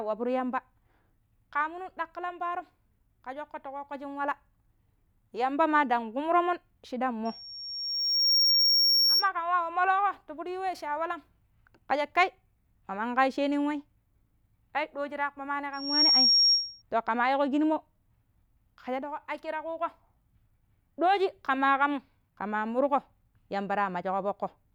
waburu yamba kaa munun ɗakkilan paaro̱m ƙe sho̱ƙƙo ti ƙoƙƙo shin wala yamba ma ndang ƙum to̱mo̱n shiɗam mo̱, amma ƙen nwa mo̱lo̱o̱ƙo̱ ti piɗi yu we cee awalam kajekai wacceenin wei. Ai ɗo̱ji ta kpo̱maani ƙan waane ai, to ƙe maa yiiƙo kijimo̱ ƙe shaɗuƙo haki ta ƙuuƙo. Dooji ke maa ƙamum ke maa murƙo yamba ta majuƙo fo̱ƙƙo.